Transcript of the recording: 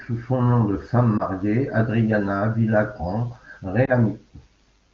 sous son nom de femme mariée, Adriana Villagrán-Reami.